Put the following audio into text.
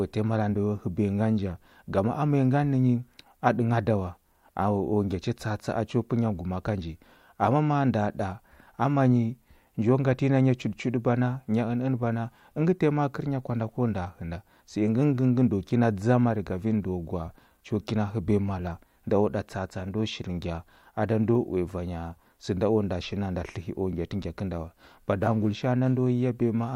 uyatə ya mala nda yo həbiya ngan ja. Ngama ama nyi ngan nənyi, a ɗəngha da wa. O ngya cha tsa atsa a cho pu nyaguma ka nji. Amma ma nda ɗa, ama nyi njo ngatə yi na nya chuɗəchuɗə bana, nya ən ən bana, əngə tanyi ma a kərnya kwa da ko nda hə nda. Sə ingə gəngə ngə ndo kina dzamar kafin ndo gwa cho kina həbiya mala nda o ɗa tsa atsa a ndo shil ngya a ndo uya vanya sənda o nda shil nanda tləhi o ngyatə ngya kənda wa. Bada ngulisha a nda ndo yabiya ma